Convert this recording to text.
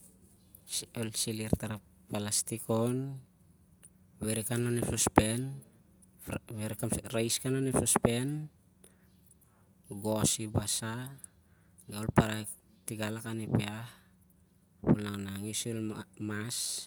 ol silir tara palastik on ap weiri khan lon ep sospen, weir kham mem kok khan lon ep sospen, gosi basa, ap an mur ol parai khan lakan ep iah ap ol nangnangi sur el mas-